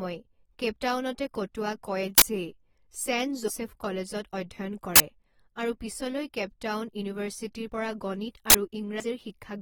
সময় কেইপটাউনতে কটোৱা কয়েৎজেই ছেণ্ট জোচেফ কলেজত অধ্যয়ন কৰে আৰু পিছলৈ কেইপটাউন ইউনিভৰ্চিটিৰ পৰা গণিত আৰু ইংৰাজীৰ শিক্ষা